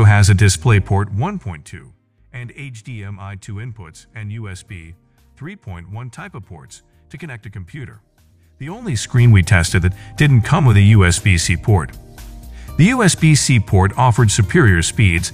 has a DisplayPort 1.2 and HDMI 2 inputs and USB 3.1 type of ports to connect a computer. The only screen we tested that didn't come with a USB-C port. The USB-C port offered superior speeds